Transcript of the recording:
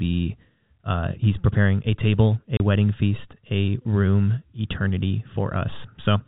be uh, he's preparing a table, a wedding feast, a room, eternity for us. So I